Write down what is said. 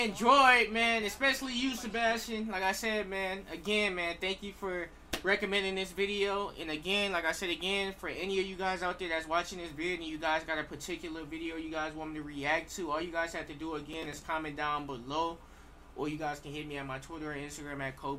enjoyed, man. Especially you, Sebastian. Like I said, man. Again, man. Thank you for recommending this video. And again, like I said again, for any of you guys out there that's watching this video and you guys got a particular video you guys want me to react to, all you guys have to do again is comment down below. Or you guys can hit me at my Twitter and Instagram at Colbe